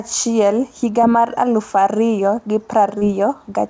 achiel higa 2021 0:34